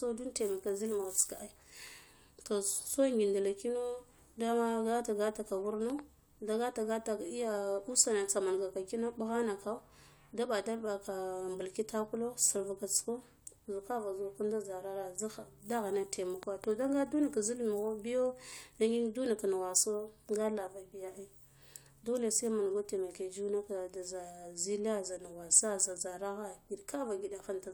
uso tun tema ke zil mugha ai toh so gindila kina ada gat a gataka wurno nda gat gata ka iya usuna tsamanga kind ɓughano, naka da ɓadal baka ɓul kits kulo sur vakhas ko zukara zughidu za zara tsigh daman temako toh nga ndu na zol mugh biyo nga ngik nduno mugheso nga lara biya ai dole se mengut temake juna daza za zile za nugwasa za zarakha giɗ kara giɗ khalti